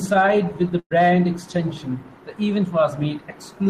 coincide with the brand extension, the event was made exclusive